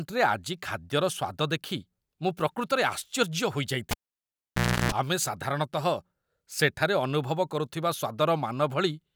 ଆଜି ଖାଦ୍ୟର ସ୍ୱାଦ ଦେଖି ମୁଁ ପ୍ରକୃତରେ ଆଶ୍ଚର୍ଯ୍ୟ ହୋଇଯାଇଥିଲି। ଆମେ ସାଧାରଣତଃ ସେଠାରେ ଅନୁଭବ କରୁଥିବା ସ୍ୱାଦର ମାନ ଭଳି